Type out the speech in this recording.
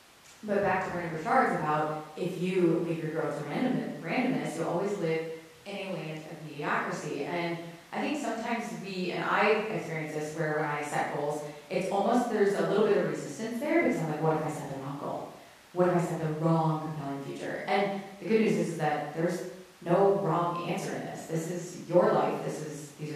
But back to Brendon Burchard's about if you leave your growth to random, randomness, you'll always live in a land of mediocrity. And I think sometimes we, and I've experienced this where when I set goals, it's almost there's a little bit of resistance there because I'm like, what if I set the wrong goal? What if I set the wrong compelling future? And the good news is, is that there's no wrong answer in this. This is your life. This is these are